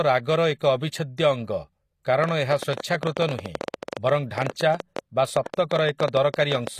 ରାଗର ଏକ ଅବିଚ୍ଛେଦ୍ୟ ଅଙ୍ଗ, କାରଣ ଏହା ସ୍ୱେଚ୍ଛାକୃତ ନୁହେଁ, ବରଂ ଢାଞ୍ଚା ବା ସପ୍ତକର ଏକ ଦରକାରୀ ଅଂଶ